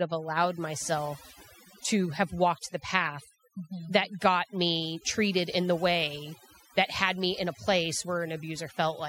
have allowed myself to have walked the path mm-hmm. that got me treated in the way that had me in a place where an abuser felt